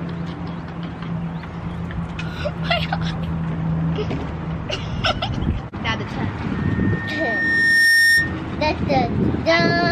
That's the da.